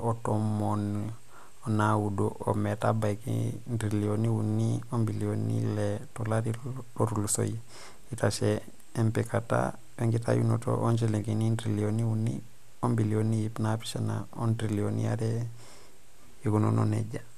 o tomon onaudo ometabaiki intirilioni unii obilioni ile tolari lotulosoyia, eitashe empikata wenkitayunoto too njilingini intirilioni unii obilioni iip naapishana oo ontirilioni are eikununo nejia.